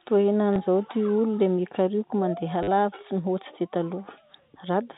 fotoa henany zao ty olo le mikarioky mandeha lavitsy mihoatsy ty taloha. Raty